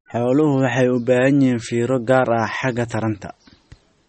Xooluhu waxay u baahan yihiin fiiro gaar ah xagga taranta.